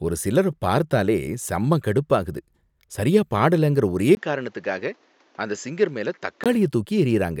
ஒரு சிலர பார்த்தாலே செம்ம கடுப்பாகுது. சரியா பாடலங்கற ஒரே காரணத்துக்காக அந்த சிங்கர் மேல தக்காளிய தூக்கி எறியுறாங்க.